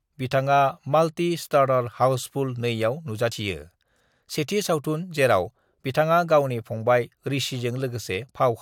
बिथाङा मल्टी-स्टारर हाउसफुल 2 आव नुजाथियो, सेथि सावथुन जेराव बिथाङा गावनि फंबाय ऋषिजों लोगोसे फाव